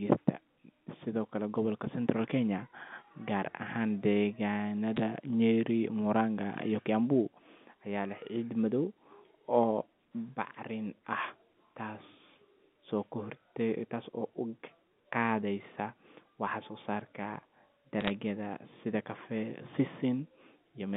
digirta. Sidoo kale, gobolka Central Kenya, gaar ahaan deegaannada Nyeri, Murang’a iyo Kiambu, ayaa leh ciiddo madow oo bacrin ah, taasoo kor u qaadaysa wax-soo-saarka dalagyada sida kafee, sisin, iyo